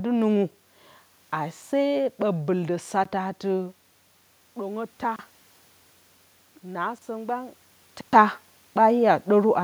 aadɨ nungu. ase ɓo bɨldǝn saata dǝngǝ taa naasǝ mgban taa ɓa iya ɗǝru